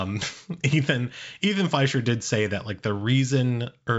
Ethan Ethan Fleischer did say that like the reason